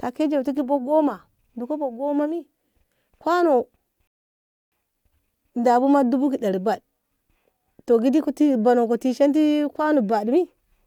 take bautetu dubu gomma diko bo goma mi kwano dabu ma dubu ka dari bad to gitimanu ku tishenko kwano bab yi